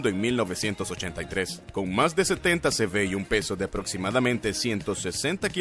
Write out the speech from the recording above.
en 1983. Con más de 70 CV y un peso de aproximadamente 160